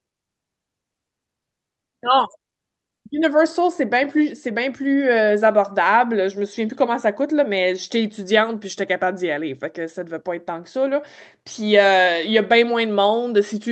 Non. Universal, c'est bien plus, c'est bien plus euh, abordable. Je me souviens plus comment ça coûte, là, mais j'étais étudiante puis j'étais capable d'y aller. Fait que ça devait pas être tant que ça, là. Puis euh, il y a bien moins de monde. Si tu y